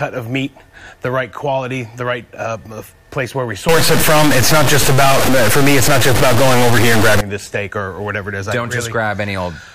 cut of meat, the right quality, the right uh, place where we source it from. It's not just about, uh, for me, it's not just about going over here and grabbing this steak or, or whatever it is. Don't really... just grab any old